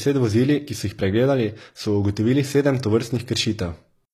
deset vozili, ki so jih pregledali, so ugotovili sedem tovrstnih kršitev.